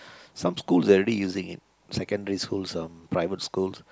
some school they are already using it secondary school some private schools